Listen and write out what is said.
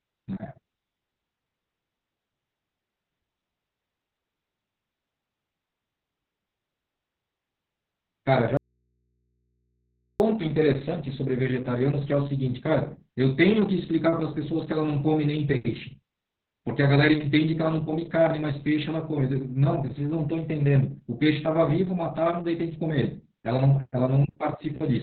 né? Cara, já ponto interessante sobre vegetarianos que é o seguinte, cara, eu tenho que explicar para as pessoas que ela não come nem peixe. Porque a galera entende que ela não come carne, mas peixe ela come. Eu digo, Não, vocês não estão entendendo. O peixe estava vivo, mataram, daí tem que comer ele. Ela não, ela não participa disso.